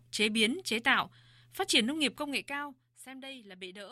chế biến, chế tạo, phát triển nông nghiệp công nghệ cao, xem đây là bệ đỡ